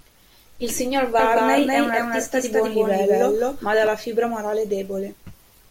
Il signor Varney è un artista di buon livello, ma dalla fibra morale debole.